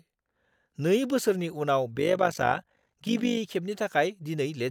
नै बोसोरनि उनाव बे बासआ गिबि खेबनि थाखाय दिनै